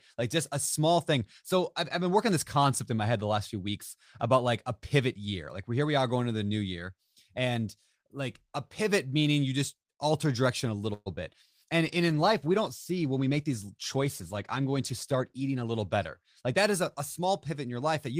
Like just a small thing. So I've, I've been working this concept in my head the last few weeks about like a pivot year. Like we're here, we are going to the new year and like a pivot, meaning you just alter direction a little bit. And, and in life, we don't see when we make these choices, like I'm going to start eating a little better. Like that is a, a small pivot in your life that you